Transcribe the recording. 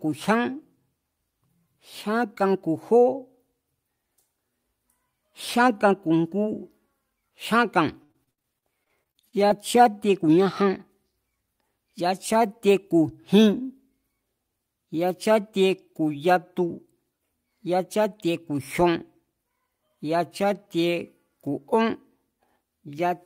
ku̱ jyán, jyán kan ku̱ jó, jyan kan ku̱ jngu, jyan kan, yachátie ku̱ ñajan, yachátie ku̱ jin, yachátie ku̱ yatu, yachátie ku̱ jion, yachátie ku̱ ón,